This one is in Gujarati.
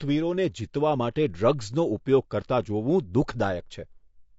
રમતવીરોને જીતવા માટે ડ્રગ્સનો ઉપયોગ કરતા જોવું દુઃખદાયક છે.